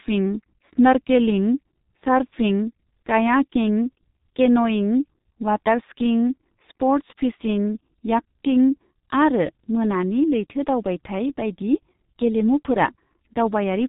snorkelling, surfing, kayaking, canoeing, water skiing, sports fishing, yachting आरो मोनानि लैथो दावबायथाय बायदि गेलुमुफोरा दावबायारिफोरनि